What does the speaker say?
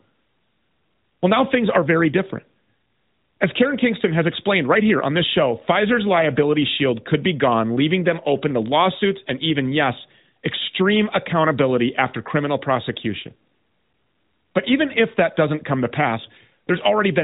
Well, now things are very different. As Karen Kingston has explained right here on this show, Pfizer's liability shield could be gone, leaving them open to lawsuits and even, yes, extreme accountability after criminal prosecution. But even if that doesn't come to pass, there's already